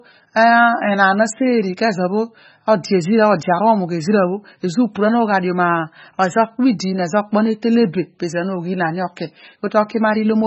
enam na seer kezo bho ode ezira odi arumugh ezira upurua gha ohio mezo okpo idi ezo okpo natele be pezira no ghill oki kedio toki milom